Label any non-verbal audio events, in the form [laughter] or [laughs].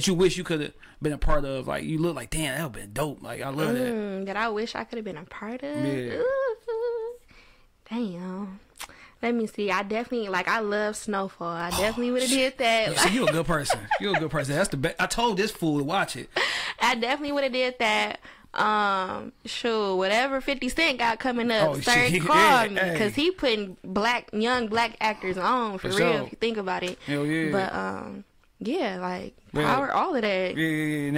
you wish you could have been a part of? Like you look like damn, that would been dope. Like I love mm, that. That I wish I could have been a part of. Yeah. Ooh, damn. Let me see. I definitely like. I love Snowfall. I definitely oh, would have did that. Yeah, you're a good [laughs] person. You're a good person. That's the best. I told this fool to watch it. I definitely would have did that. Um, sure, whatever Fifty Cent got coming up, oh, sir, shit. call me because hey. he putting black young black actors on for, for real. Sure. If you think about it, hell yeah. But um, yeah, like power, yeah. all of that. Yeah, yeah, yeah.